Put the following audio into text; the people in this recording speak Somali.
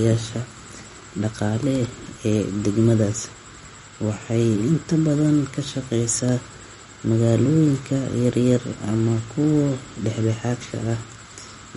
kaabeyaasha dhaqaale ee degmadaas. Waxay inta badan ka shaqeysaa magaalooyinka yaryar ama kuwa dhex-dhexaadka ah,